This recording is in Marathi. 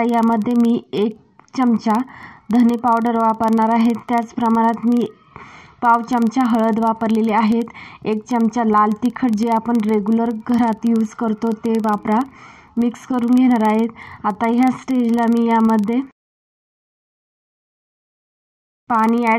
यामध्ये मी एक चमचा धने पावडर वापरणार आहे त्याच प्रमाणात मी पाव चमचा हळद वापरलेली आहेत एक चमचा लाल तिखट जे आपण रेग्युलर घरात यूज करतो ते वापरा मिक्स करून घेणार आहेत आता ह्या स्टेजला मी यामध्ये पाणी ॲड